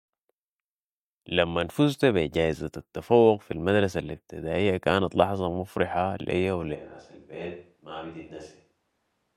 لمن فزت بي جائزة التفوق في المدرسة الابتدائية كانت لحظة مفرحة لي و لي ناس البيت ما بتتنسي